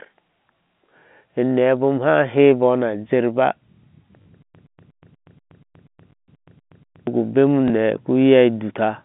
enee bom ha hɛɛ boo na jer baa nbaku bemu inɛɛ ke iya a duta